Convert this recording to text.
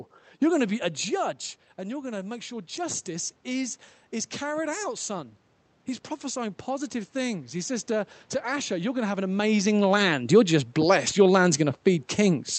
You're going to be a judge and you're going to make sure justice is, is carried out, son. He's prophesying positive things. He says to, to Asher, You're going to have an amazing land. You're just blessed. Your land's going to feed kings.